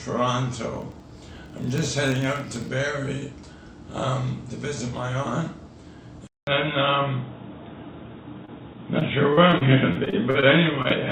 Toronto. I'm just heading out to Barrie um, to visit my aunt, and then um, not sure where I'm going to be, but anyway, having a